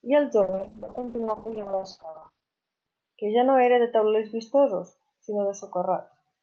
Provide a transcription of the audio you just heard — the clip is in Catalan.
I el jove va continuar pujant l'escala, que ja no era de taulells vistosos, sinó de socarrats.